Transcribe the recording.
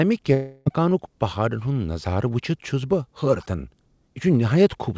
امہ کرایہ مکانک پہاڑن ہنٛد نظارٕ وچھِتھ چھُس بہ حیرتن ۔ یہ چھٗ نہایت